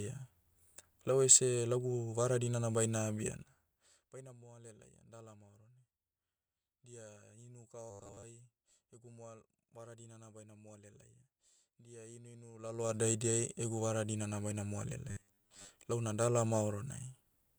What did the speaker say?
Lau ese lagu vara dinana baina abia na, baina moale laia dala maoronai. Dia inu kavakavai, egu moa- vara dinana baina moale laia. Dia inuinu lalohadaidiai, egu vara dinana baina moale lai. Launa dala maoronai.